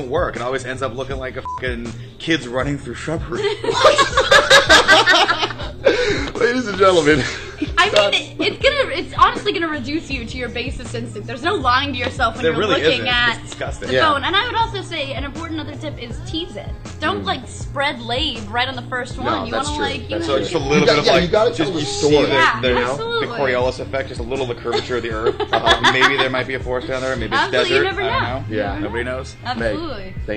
work. It always ends up looking like a fucking kids running through shrubbery. gentlemen. I mean, it's gonna, it's honestly gonna reduce you to your basest instinct. There's no lying to yourself when there you're really looking isn't. at the yeah. phone. And I would also say an important other tip is tease it. Don't mm. like spread lave right on the first one. No, you want to like, you know, so just a little bit of yeah, like, you gotta just tell the story. See yeah, the, absolutely. the Coriolis effect, just a little the curvature of the Earth. Uh, maybe there might be a forest down there. Maybe it's absolutely, desert. You never know. know. Yeah, nobody knows. Absolutely. Meg, thank